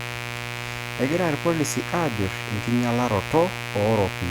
Egira irpolisi aajur enkinyialaroto ooropiyiani.